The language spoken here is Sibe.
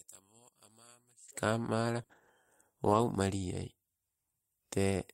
tabo amma maskang mala wau maliai tee